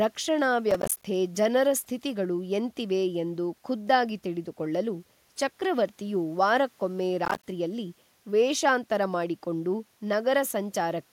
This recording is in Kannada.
ರಕ್ಷಣಾವ್ಯವಸ್ಥೆ ಜನರ ಸ್ಥಿತಿಗಳು ಎಂತಿವೆ ಎಂದು ಖುದ್ದಾಗಿ ತಿಳಿದು ಕೊಳ್ಳಲು ಚಕ್ರವರ್ತಿಯು ವಾರಕ್ಕೊಮ್ಮೆ ರಾತ್ರಿಯಲ್ಲಿ ವೇಷಾಂತರ ಮಾಡಿಕೊಂಡು ನಗರ ಸಂಚಾರಕ್ಕೇ